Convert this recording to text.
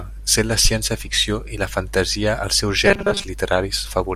sent la ciència-ficció i la fantasia els seus gèneres literaris